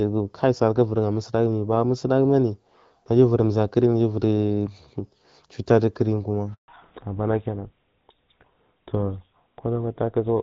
kai salkul ivury gamusalagu ba musdagubani naja ivuri bʒakuryi eh chuta dukuryi wan abana kina toh kwata kwata